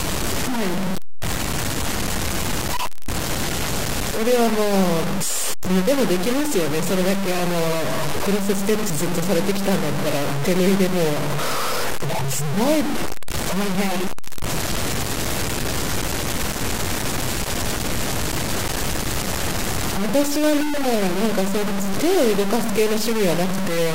はい。それはもう、つうんでもできますよね。それだけあのクロスステッチずっとされてきたんだったら、手縫いでもう、いやすごい大変。私はね、なんかそう、手を動かす系の趣味はなくて、